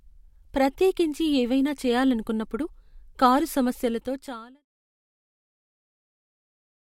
ప్రత్యేకించి ఏవైనా చెయ్యాలనుకున్నప్పుడు కారు సమస్యలతో చాలా నిరుత్సాహం అనిపించొచ్చు.